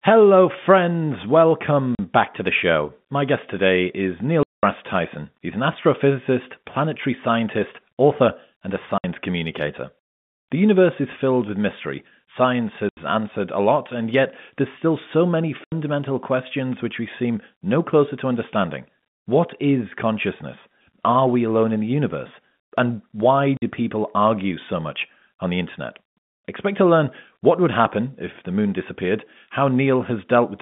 Hello, friends. Welcome back to the show. My guest today is Neil deGrasse Tyson. He's an astrophysicist, planetary scientist, author, and a science communicator. The universe is filled with mystery. Science has answered a lot, and yet there's still so many fundamental questions which we seem no closer to understanding. What is consciousness? Are we alone in the universe? And why do people argue so much on the internet? Expect to learn what would happen if the moon disappeared, how Neil has dealt with